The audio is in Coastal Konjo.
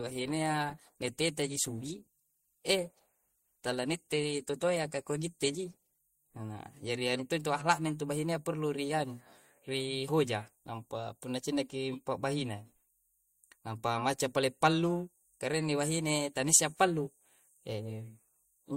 wahinea, meteta ji suwi, eh talennete i' totoeya ka kogitte ji. jari anu to ji itu ahlak'na bahinea perlu riyani, rii hoja nampa punna cinne ki mpo bahine. Napa macca pallu-pallu, kare'ne wahi'ne tanisya pallu. injo